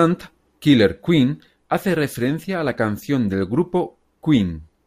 Stand, Killer Queen, hace referencia a la canción del grupo Queen.